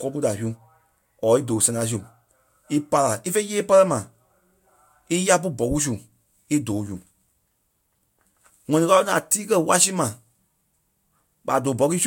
kɔpu da su or í dóo sɛŋ ta su í pai la. Ífe íyee pɛlɛ ma í yá pú buku su í dóo zu. ŋ̀ɔnii ŋ̀áloŋ ti a tii kɛ watch sii ma. ɓa dóo buki